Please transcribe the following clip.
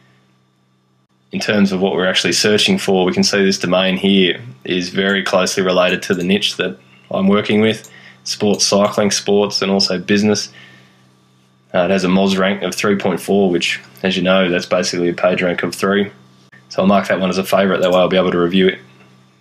In terms of what we're actually searching for, we can see this domain here is very closely related to the niche that I'm working with sports, cycling, sports, and also business. Uh, it has a MOZ rank of 3.4, which as you know, that's basically a page rank of three. So I'll mark that one as a favorite. That way I'll be able to review it